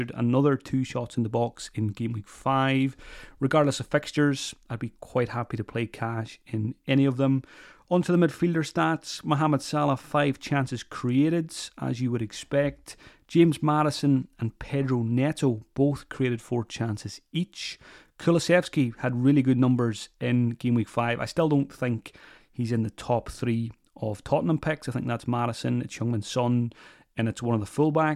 another two shots in the box in game week 5. Regardless of fixtures, I'd be quite happy to play Cash in any of them. Onto the midfielder stats Mohamed Salah, five chances created, as you would expect. James Maddison and Pedro Neto both created four chances each. Kulusevski had really good numbers in game week five. I still don't think he's in the top three of Tottenham picks. I think that's Madison, it's Heung-min Son, and it's one of the